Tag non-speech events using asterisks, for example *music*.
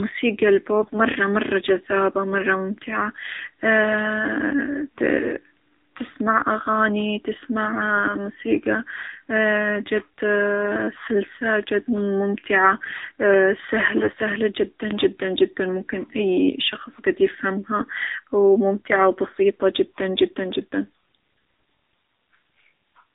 موسيقى البوب مرة مرة جذابة، مرة ممتعة، *hesitation* تسمع أغاني، تسمع *hesitation* موسيقى جد *hesitation* سلسة، جد ممتعة *hesitation* سهلة سهلة جدًا جدًا جدًا، ممكن أي شخص قد يفهمها، وممتعة، وبسيطة جدًا جدًا جدًا.